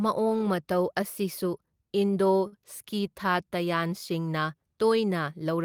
ꯃꯑꯣꯡ ꯃꯇꯧ ꯑꯁꯤꯁꯨ ꯏꯟꯗꯣ ꯁ꯭ꯀꯤꯊꯇꯌꯥꯟꯁꯤꯡꯅ ꯇꯣꯏꯅ